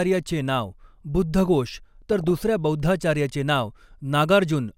नाव बुद्धघोष तर दुसऱ्या बौद्धाचार्याचे नाव नागार्जुन